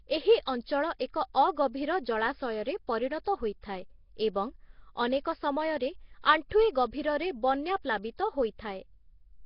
ଏହି ଅଞ୍ଚଳ ଏକ ଅଗଭୀର ଜଳାଶୟରେ ପରିଣତ ହୋଇଥାଏ ଏବଂ ଅନେକ ସମୟରେ ଆଣ୍ଠୁଏ ଗଭୀରରେ ବନ୍ୟା ପ୍ଲାବିତ ହୋଇଥାଏ ।